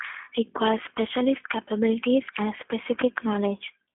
requires specialist capabilities and specific knowledge.